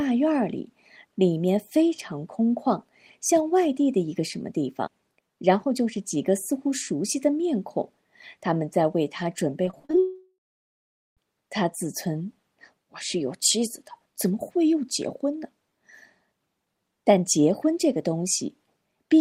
大院里，里面非常空旷，像外地的一个什么地方。然后就是几个似乎熟悉的面孔，他们在为他准备婚他自忖：“我是有妻子的，怎么会又结婚呢？”但结婚这个东西……毕